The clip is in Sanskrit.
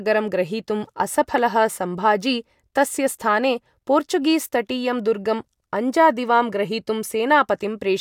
नगरं ग्रहीतुं असफलः सम्भाजी तस्य स्थाने पोर्चुगीस् तटीयं दुर्गम् अञ्जादिवां ग्रहीतुं सेनापतिं